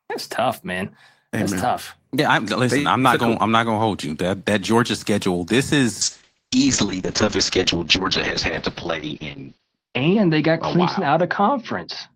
that's tough, man. That's man. tough. Yeah, I'm, listen, they I'm not going. I'm not going to hold you. That that Georgia schedule. This is easily the toughest schedule Georgia has had to play in. And they got Clemson out of conference.